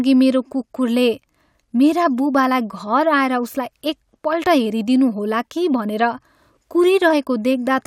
मेरो कुकुरले मेरा बुबालाई घर आएर उसलाई एकपल्ट हेरिदिनुहोला कि भनेर कुरीरहेको देख्दा